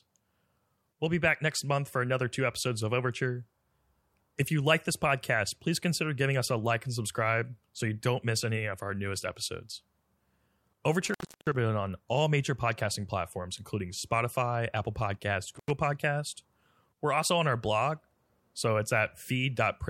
We'll be back next month for another two episodes of Overture. If you like this podcast, please consider giving us a like and subscribe so you don't miss any of our newest episodes. Overture distributed on all major podcasting platforms, including Spotify, Apple Podcasts, Google Podcast. We're also on our blog, so it's at